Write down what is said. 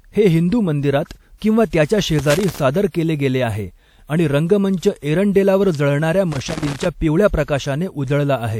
हे हिंदू मंदिरात किंवा त्याच्या शेजारी सादर केले गेले आहे आणि रंगमंच एरंडेलावर जळणाऱ्या मशालींच्या पिवळ्या प्रकाशाने उजळला आहे.